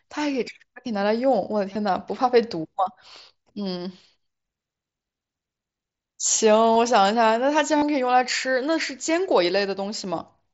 它还可以吃，还可以拿来用。我的天呐，不怕被毒吗？嗯，行，我想一下，那它既然可以用来吃，那是坚果一类的东西吗？